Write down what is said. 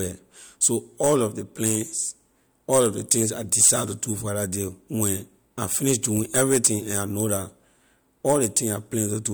so all of ley plans all of the thing I decide to do for la day when I finish doing everything and I know la all ley thing I plan to do